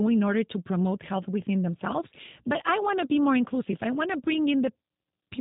in order to promote health within themselves. But I want to be more inclusive. I want to bring in the